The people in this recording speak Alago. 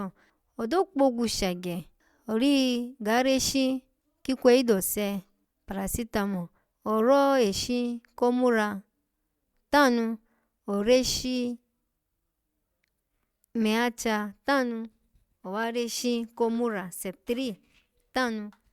odo kpogwu shagye, oriyi-ga reshi kikweyi dolse "paracetamol", oro eshi ko mura tanu, oreshi "mai acha" tanu, owa reshi ko "mura" "septrin" tanu,